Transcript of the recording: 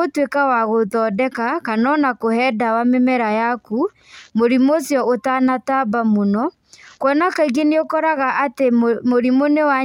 ũgũtuĩka wa gũthondeka, kana ona kũhe ndawa mĩmera yaku, mũrimũ ũcio ũtanatamba mũno, kuona kaingĩ nĩũkoraga atĩ mũ mũrimũ